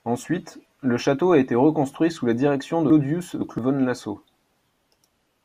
Ensuite, le château a été reconstruit sous la direction de Claudius von Lassaulx.